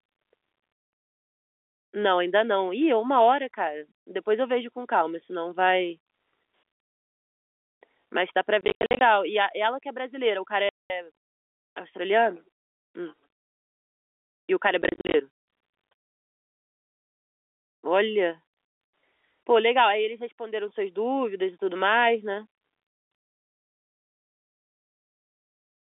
Não, ainda não. Ih, é uma hora, cara. Depois eu vejo com calma, senão vai. Mas dá pra ver que é legal. E a- ela que é brasileira, o cara é australiano? Hum. E o cara é brasileiro? Olha. Pô, legal. Aí eles responderam suas dúvidas e tudo mais, né?